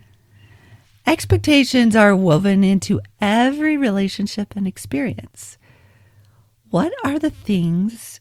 Expectations are woven into every relationship and experience. What are the things